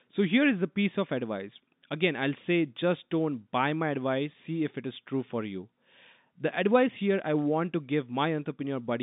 So here is a piece of advice. Again, I'll say just don't buy my advice, see if it is true for you. The advice here I want to give my entrepreneur buddies